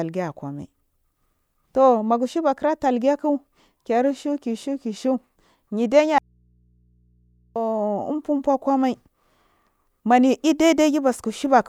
talge kwa mai thu maga shighakira talgak kara shue seshire keshire nadey iyhu ufulifu lama mai maya idadai kebasu a shu bak